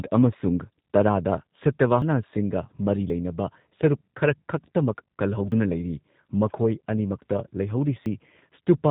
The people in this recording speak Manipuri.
ꯑꯃꯁꯨꯡ ꯇꯔꯥꯗ ꯁ꯭ꯇꯨꯄꯥꯁꯤꯡꯒ ꯃꯔꯤ ꯂꯩꯅꯕ ꯁꯔꯨꯛ ꯈꯔꯈꯛꯇꯃꯛ ꯀꯜꯍꯧꯗꯨꯅ ꯂꯩꯔꯤ, ꯃꯈꯣꯏ ꯑꯅꯤꯃꯛꯇ ꯂꯩꯍꯧꯔꯤꯁꯤ